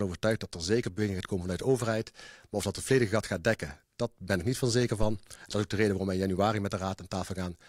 overtuigd dat er zeker beweging gaat komen vanuit de overheid. Maar of dat het volledige gat gaat dekken, dat ben ik niet van zeker van. Dat is ook de reden waarom wij in januari met de Raad aan tafel gaan